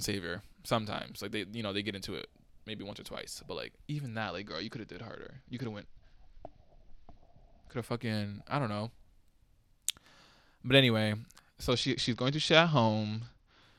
savior sometimes. Like they you know, they get into it maybe once or twice. But like even that, like girl, you could have did harder. You could have went could have fucking I don't know but anyway, so she she's going to share home.